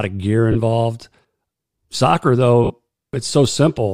of gear involved. Soccer, though, it's so simple